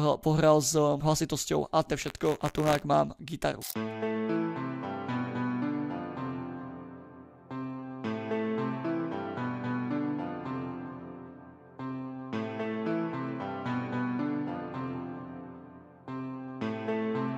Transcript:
pohral, pohral s hlasitosťou a to všetko a tu mám gitaru.